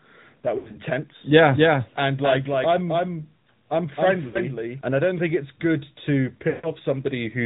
That was intense. Yeah, and like I'm, I'm friendly, and I don't think it's good to piss off somebody who's